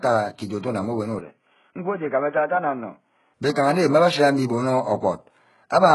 ntack eh idon don mme nsort ame ure. ugo îgam adan-dan onor mme gan-nne abbe ashi mmah îgbon orqiuad abbe